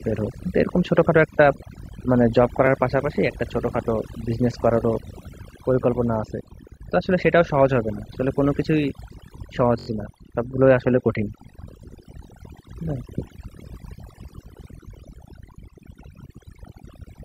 টাইপের হোক তো এরকম ছোটখাটো একটা মানে জব করার পাশাপাশি একটা ছোটখাটো বিজনেস করারও পরিকল্পনা আছে তো আসলে সেটাও সহজ হবে না আসলে কোনো কিছুই সহজ না সবগুলোই আসলে কঠিন না